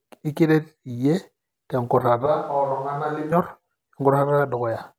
ikiret iyie tengurata oltungana linyor we ngurata edukuya .